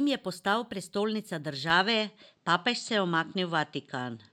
je postal prestolnica države, papež se je umaknil v Vatikan.